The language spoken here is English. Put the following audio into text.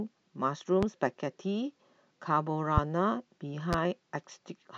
Mushroom Spaghetti Carbonara behind Astrid's